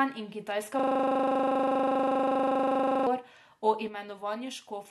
in kitajska dogovor o imenovanju škofov